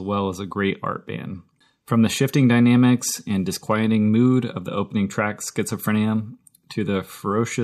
well as a great art band. From the shifting dynamics and disquieting mood of the opening track, Schizophrenia, to the ferocious